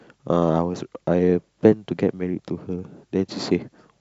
uh I was I plan to get married to her then she said